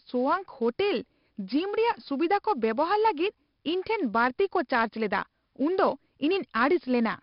ᱥᱳᱣᱟᱝᱠ hotel gym ᱨᱮᱭᱟᱜ ᱥᱩᱵᱤᱫᱷᱟ ᱠᱚ ᱵᱮᱣᱦᱟᱨ ᱞᱟᱹᱜᱤᱫ ᱤᱧᱴᱷᱮᱱ ᱵᱟᱹᱲᱛᱤ ᱠᱚ ᱪᱟᱨᱡᱽ ᱞᱮᱫᱟ ᱩᱱᱫᱚ ᱤᱧᱤᱧ ᱟᱹᱲᱤᱥ ᱞᱮᱱᱟ